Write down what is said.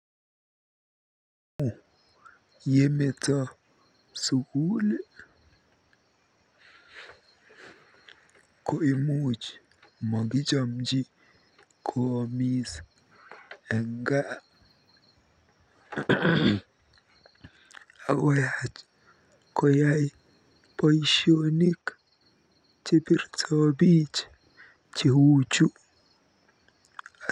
ye meto sukul ko imuch makichomchi koomis eng gaa akoyach koyai boisionik chebirtobich cheuchu,